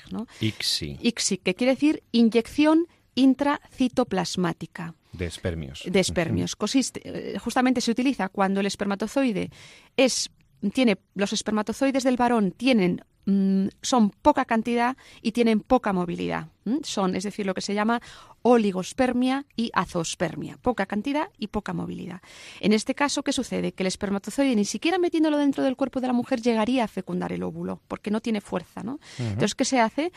¿no? ICSI. ICSI, que quiere decir inyección intracitoplasmática. De espermios. De espermios. Eh, justamente se utiliza cuando el espermatozoide es tiene los espermatozoides del varón tienen Mm, son poca cantidad y tienen poca movilidad. Son, es decir, lo que se llama oligospermia y azospermia. Poca cantidad y poca movilidad. En este caso, ¿qué sucede? Que el espermatozoide, ni siquiera metiéndolo dentro del cuerpo de la mujer, llegaría a fecundar el óvulo, porque no tiene fuerza. ¿no? Entonces, ¿qué se hace?